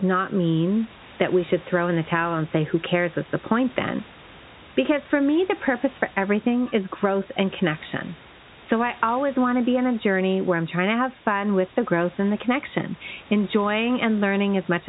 not mean that we should throw in the towel and say, who cares? What's the point then? Because for me, the purpose for everything is growth and connection. So I always want to be in a journey where I'm trying to have fun with the growth and the connection, enjoying and learning as much